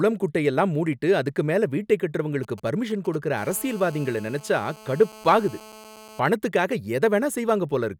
குளம் குட்டை எல்லாம் மூடிட்டு, அதுக்கு மேல வீட்டை கட்டுறவங்களுக்கு பர்மிஷன் கொடுக்கிற அரசியல்வாதிகளை நினைச்சா கடுப்பாகுது. பணத்துக்காக எதவேணா செய்வாங்க போல இருக்கு!